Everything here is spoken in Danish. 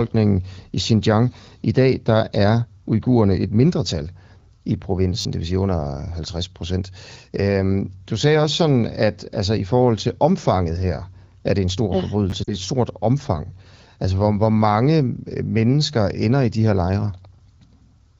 befolkningen i Xinjiang. I dag der er uigurerne et mindretal i provinsen, det vil sige under 50 procent. Øhm, du sagde også sådan, at altså, i forhold til omfanget her, er det en stor ja. forbrydelse. et stort omfang. Altså, hvor, hvor mange mennesker ender i de her lejre?